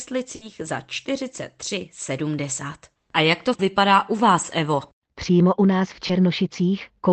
Česlicích za 43,70. A jak to vypadá u vás, Evo? Přímo u nás v Černošicích